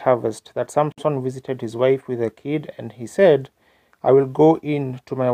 harvest, that Samson visited his wife with a kid, and he said, I will go in to my